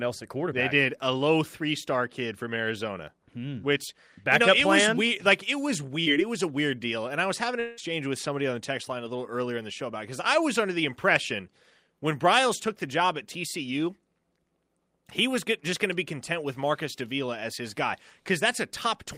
else at quarterback. They did. A low three-star kid from Arizona. Hmm. Which backup you know, it plan? was weird. Like it was weird. It was a weird deal, and I was having exchange with somebody on the text line a little earlier in the show about because I was under the impression when Briles took the job at TCU, he was get, just going to be content with Marcus Davila as his guy because that's a top